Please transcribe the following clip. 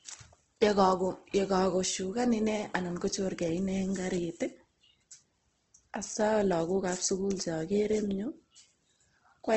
yekagoshugan inee anan kochorgei inee eng karit i. Asaa lagokab sugul che agere engyu kwae